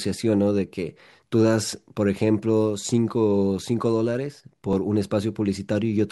negociación, ¿no? De que tú das, por ejemplo, cinco cinco dólares por un espacio publicitario y otro